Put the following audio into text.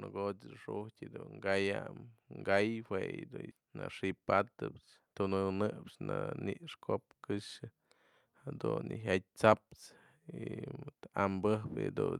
në ko'o xu'utë dun kaya'anë kay jue yë du nëxë'ëp patëp, tu'unëpëty ni'ix nk'oop këxë jadun yë jyat, tununëp ni'ix nk'oop këxë jadun yë jyat tsa'aps y mëdë ambëjpë jëdunt's